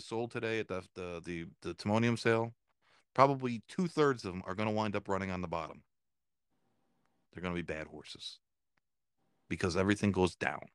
sold today at the the the, the Timonium sale, probably two thirds of them are gonna wind up running on the bottom they're going to be bad horses because everything goes down.